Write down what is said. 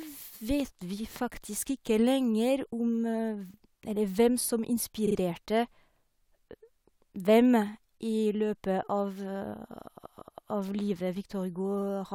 vet vi faktisk ikke lenger om v eller hvem som inspirerte hvem i løpet av av livet Victor Hugo